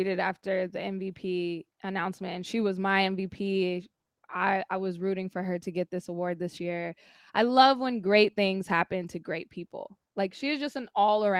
after the MVP announcement and she was my MVP. I, I was rooting for her to get this award this year. I love when great things happen to great people. Like she is just an all